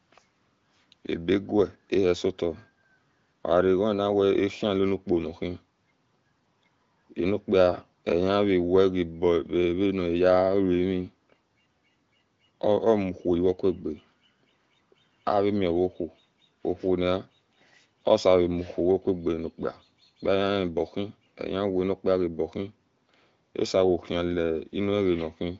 abeguahsota ogirap ahin lokonhn ani okpi kpa ehinvwe vanivayewami o muuha yiwekuga avamivo uhon ouhon ni osevamuhua uhua uwekuqani okpi kpa okpi kpa hienbhi emiwamapa okpi kpa abohi asewohilun genihun